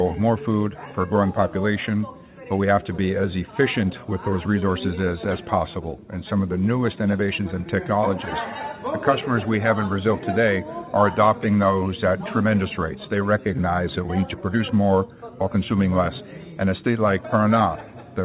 more food for a growing population. but we have to be as efficient with those resources as, as possible. And some of the newest innovations and technologies, the customers we have in Brazil today are adopting those at tremendous rates. They recognize that we need to produce more while consuming less. And a state like Paraná, the,